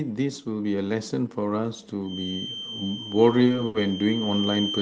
this will be a lesson for us to be warier when doing online purchases